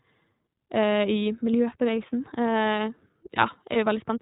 i miljøbevegelsen, ja, er jo veldig spente.